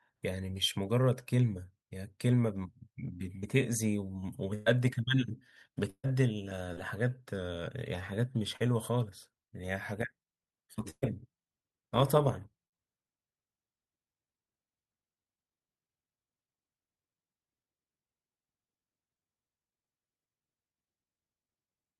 يعني مش مجرد كلمة يعني الكلمة ب- ب- بتأذي وم- وبتأدي كمان بتأدي ل- لحاجات آه، يعني حاجات مش حلوة خالص يعني حاجات خطيرة اه طبعا